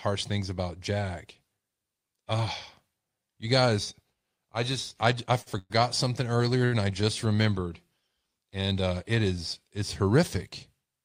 harsh things about Jack. Ah, you guys, I just, I, I forgot something earlier and I just remembered and uh, it is it's horrific